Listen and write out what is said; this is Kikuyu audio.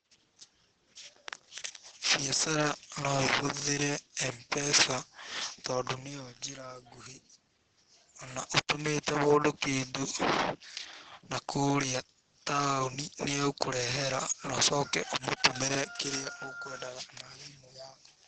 Mbiacara no ĩhũthĩre M-pesa tondũ nĩyo njĩra nguhĩ. O na ũtũmĩte mũndũ kĩndũ na kũrĩa taũni nĩ egũkũrehera, no ũcoke ũmũtũmĩre kĩrĩa ũkũendaga na thimũ yaku.